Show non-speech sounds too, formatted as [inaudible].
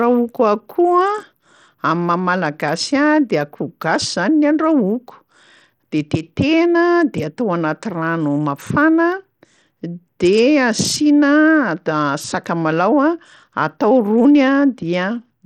fandrahoiko akoho a: am'maha-malagasy ahy a de akoho gasy zany ny andrahoiko, de tetehana de atao anaty rano mafana, de asiana [hesitation] sakamalaho a atao rony a, dia